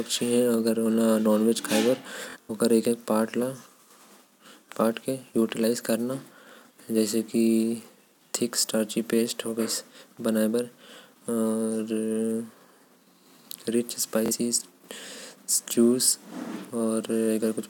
सब वहा के लोग